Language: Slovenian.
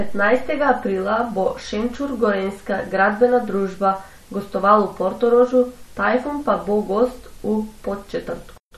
Petnajstega aprila bo Šenčur Gorenjska gradbena družba gostoval v Portorožu, Tajfun pa bo gost v Podčetrtku.